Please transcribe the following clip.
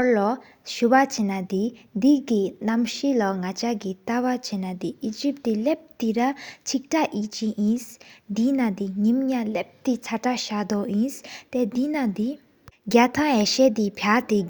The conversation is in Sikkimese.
ཨིཇིཔཊ་ཡེ་གི་ཁོར་ལོ་བ་ཆེ་ན་དི། དེ་གི་ནམ་སེ་ལོ་ནག་ཆ་གི་ཐ་བ་ཆེ་ན་དི། ཨིཇིཔཊ་དེ་ལབ་ཏེ་ཕྱིགས་ཏ་གཡེ་ཕྱིགས་གིིན། དེ་ན་དི་ནིམ་ལྔ་ལབ་ཏེ་ཅ་ཏ་སར་བྷར་གོ་གིིནས། ཏྲཱ་དེ་ན་དི་གྱ་ཐང་ཨེ་སེ་དྱད་ཨི་གིོ་གིིན།